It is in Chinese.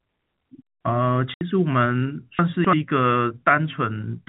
呃，其实我们算是一个单纯